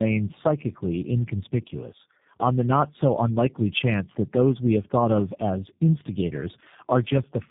remain psychically inconspicuous on the not so unlikely chance that those we have thought of as instigators are just the